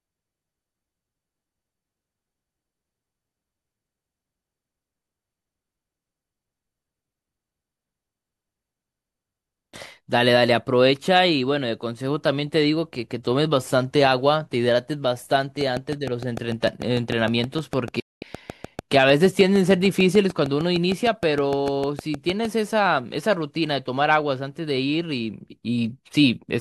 Dale, dale, aprovecha y bueno, de consejo también te digo que, que tomes bastante agua, te hidrates bastante antes de los entreta- entrenamientos porque que a veces tienden a ser difíciles cuando uno inicia, pero si tienes esa, esa rutina de tomar aguas antes de ir y, y sí,